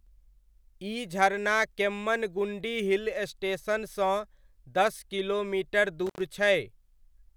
ई झरना केम्मनगुण्डी हिल स्टेशनसँ दस किलोमीटर दूर छै।